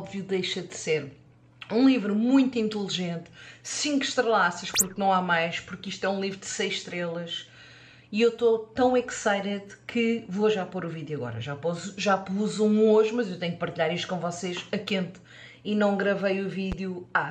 deixa de ser. Um livro muito inteligente, 5 estrelaças, porque não há mais, porque isto é um livro de 6 estrelas. E eu estou tão excited que vou já pôr o vídeo agora. Já pus, já pus um hoje, mas eu tenho que partilhar isto com vocês a quente e não gravei o vídeo